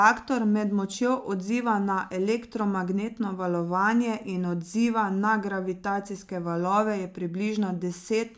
Faktor med močjo odziva snovi na elektromagnetno valovanje in odziva na gravitacijske valove je približno deset